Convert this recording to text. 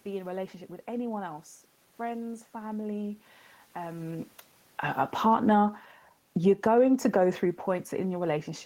be in a relationship with anyone else, friends, family, um, a partner, you're going to go through points in your relationship